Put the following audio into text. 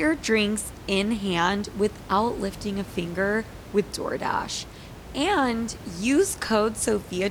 your drinks in hand without lifting a finger with DoorDash. And use code